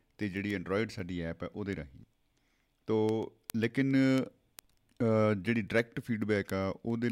ਤੇ ਜਿਹੜੀ ਐਂਡਰੋਇਡ ਸਾਡੀ ਐਪ ਹੈ ਉਹਦੇ ਰਾਹੀਂ ਤੋਂ ਲੇਕਿਨ ਜਿਹੜੀ ਡਾਇਰੈਕਟ ਫੀਡਬੈਕ ਆ ਉਹਦੇ